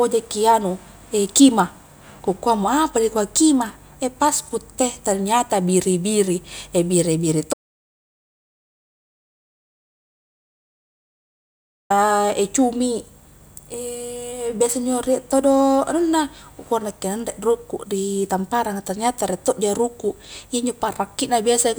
ki anu kima ku kua mo apa dikua kima pas ku utte ternyata biri-biri, biri-biri anguttea cumi biasa injo riek todo anunna ku kua nakke anre ruku ri tamparanga ternyata riek tokja ruku' iyanjo pakrakki na biasa